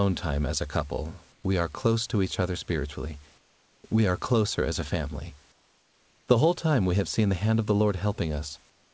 time as a couple, we are close to each other spiritually. We are closer as a family. The whole time we have seen the hand of the Lord helping us.